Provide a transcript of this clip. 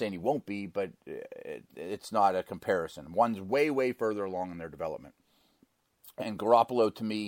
saying he won't be, but it, it's not a comparison. One's way, way further along in their development. And Garoppolo, to me,